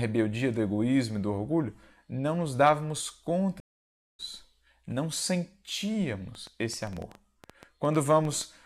rebeldia do egoísmo e do orgulho, não nos dávamos conta disso. Não sentíamos esse amor. Quando vamos